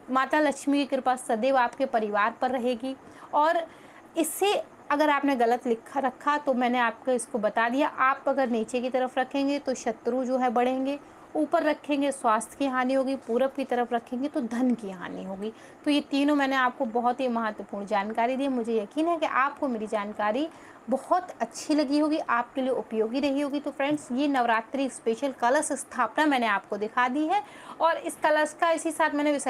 माता लक्ष्मी की कृपा सदैव आपके परिवार पर रहेगी और इससे अगर आपने गलत लिखा रखा तो मैंने आपको इसको बता दिया आप अगर नीचे की तरफ रखेंगे तो शत्रु जो है बढ़ेंगे ऊपर रखेंगे स्वास्थ्य की हानि होगी पूरब की तरफ रखेंगे तो धन की हानि होगी तो ये तीनों मैंने आपको बहुत ही महत्वपूर्ण जानकारी दी मुझे यकीन है कि आपको मेरी जानकारी बहुत अच्छी लगी होगी आपके लिए उपयोगी रही होगी तो फ्रेंड्स ये नवरात्रि स्पेशल कलश स्थापना मैंने आपको दिखा दी है और इस कलश का इसी साथ मैंने